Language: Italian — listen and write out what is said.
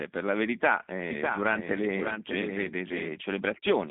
per la verità eh, durante le, le, le, le celebrazioni,